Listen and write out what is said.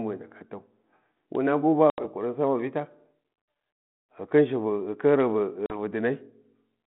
bu ghi ndaka tau. Wuna gu baghi pi ƙurun samavita ghi khin shivi ghi khin rivi dinai,